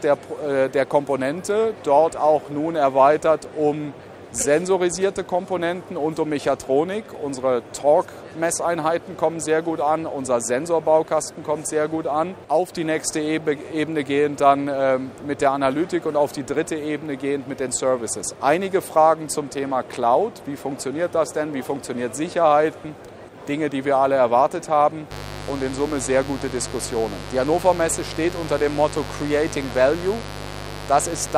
der, äh, der Komponente, dort auch nun erweitert um sensorisierte Komponenten und um Mechatronik. Unsere Torque-Messeinheiten kommen sehr gut an, unser Sensorbaukasten kommt sehr gut an. Auf die nächste Ebene gehend dann ähm, mit der Analytik und auf die dritte Ebene gehend mit den Services. Einige Fragen zum Thema Cloud, wie funktioniert das denn, wie funktioniert Sicherheiten, Dinge, die wir alle erwartet haben und in Summe sehr gute Diskussionen. Die Hannover Messe steht unter dem Motto Creating Value. Das ist